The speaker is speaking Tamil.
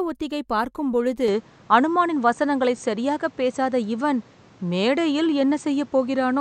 ஒத்திகை பார்க்கும்பொழுது அனுமானின் வசனங்களை சரியாக பேசாத இவன் மேடையில் என்ன செய்யப் போகிறானோ